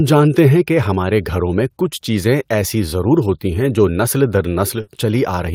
جانتے ہیں کہ ہمارے گھروں میں کچھ چیزیں ایسی ضرور ہوتی ہیں جو نسل در نسل چلی آرہی